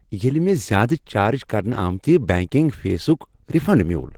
ییٚلہ مےٚ زیادٕ چارج کرنہٕ آمتِہ بینکنگ فیسک ریفنڈ میول۔